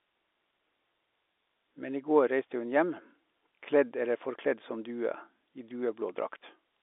Men i går reiste hun hjem , kledd eller forkledd som due - i dueblå drakt.